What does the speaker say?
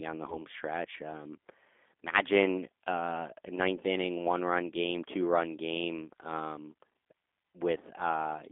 down the home stretch. Um, imagine uh, a ninth inning, one run game, two run game. Um, with uh,